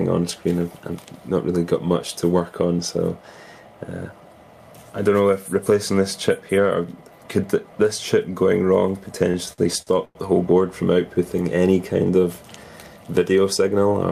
on screen. I've, I've, not really got much to work on, so uh, I don't know if replacing this chip here could th this chip going wrong potentially stop the whole board from outputting any kind of video signal